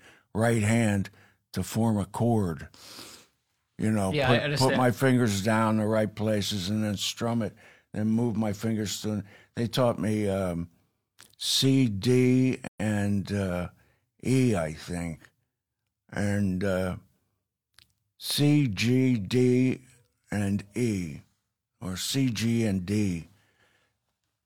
right hand to form a chord. You know, yeah, put, put, my fingers down the right places and then strum it, then move my fingers to. They taught me um, C, D, and uh, E, I think, and uh, C, G, D, and E, or C, G, and D